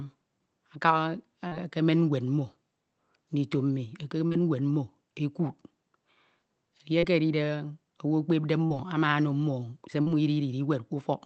ekemen nwed mmo ndito mi ekemen nwed mmo ekuud, edieke edide owu ekpepde mmo ama ono mmo se mmo idide idinwed kúfok